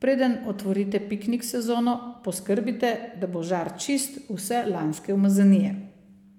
Preden otvorite piknik sezono, poskrbite, da bo žar čist vse lanske umazanije.